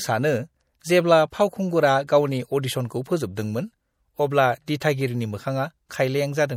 सानो जेब्ला फावखुंगुरा गावनि अ'डिशनखौ फोजोबदोंमोन, अब्ला दिथागिरिनि मोखाङा खायलें